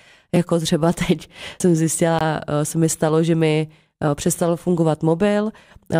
Jako třeba teď jsem zjistila, eh, se mi stalo, že mi eh, přestal fungovat mobil,